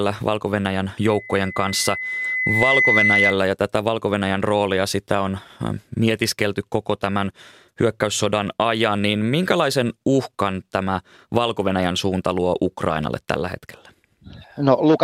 valko joukkojen kanssa valko ja tätä valko roolia sitä on mietiskelty koko tämän hyökkäyssodan ajan, niin minkälaisen uhkan tämä valko suunta luo Ukrainalle tällä hetkellä? No